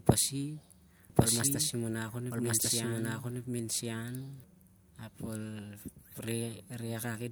pasi ap ol mas tasimon akak onep winisian, ap ep